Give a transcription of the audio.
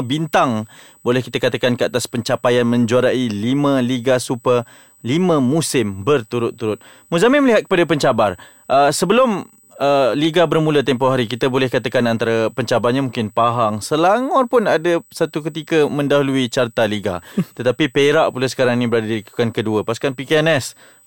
bintang boleh kita katakan ke atas pencapaian menjuarai lima Liga Super lima musim berturut-turut. Muzamin melihat kepada pencabar. Uh, sebelum uh, Liga bermula tempoh hari, kita boleh katakan antara pencabarnya mungkin Pahang. Selangor pun ada satu ketika mendahului carta Liga. Tetapi Perak pula sekarang ini berada di kekuan kedua. Pasukan PKNS